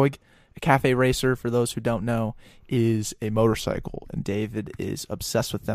A cafe racer, for those who don't know, is a motorcycle, and David is obsessed with